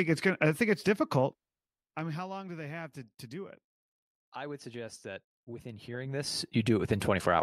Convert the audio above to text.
it's going I think it's difficult. I mean, how long do they have to, to do it? I would suggest that within hearing this, you do it within 24